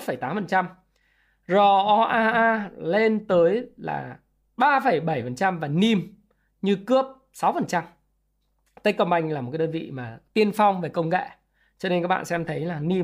ROAA lên tới là 3,7% và NIM như cướp 6%. Techcombank là một cái đơn vị mà tiên phong về công nghệ. Cho nên các bạn xem thấy là NIM